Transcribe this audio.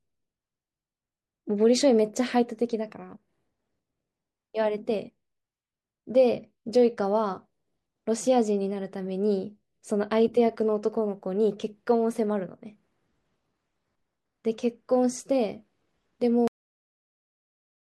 もうボリショイめっちゃ排他的だから言われて、で、ジョイカはロシア人になるために、その相手役の男の子に結婚を迫るのね。で、結婚して、でも、